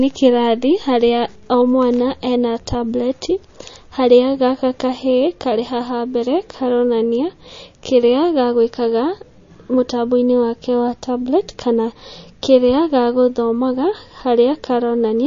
nĩ kĩrathi harĩa o mwana ena tablet harĩa gaka kahĩĩ, karĩ haha mbere karonania kĩrĩa gagwĩkaga mũtambo-inĩ wake wa tablet kana kĩrĩa ga gũthomaga harĩa karonania